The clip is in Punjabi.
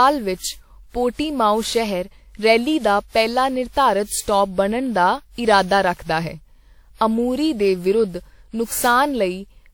ਵਿੱਚ ਪੋਰਟੀਮਾਓ ਸ਼ਹਿਰ, ਰੈਲੀ ਦਾ ਪਹਿਲਾ ਨਿਰਧਾਰਤ ਸਟਾਪ ਬਣਨ ਦਾ ਇਰਾਦਾ ਰੱਖਦਾ ਹੈ, ਅਮੂਰੀ ਦੇ ਵਿਰੁੱਧ ਨੁਕਸਾਨ ਲਈ